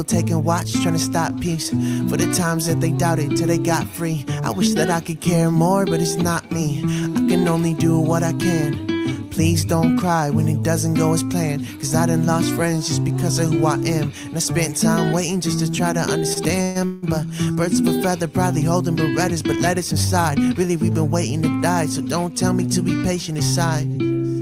taking watch, trying to stop peace. For the times that they doubted till they got free. I wish that I could care more, but it's not me. I can only do what I can. Please don't cry when it doesn't go as planned. Cause I done lost friends just because of who I am. And I spent time waiting just to try to understand. But birds of a feather probably holding berettas, but lettuce inside. Really, we've been waiting to die. So don't tell me to be patient inside.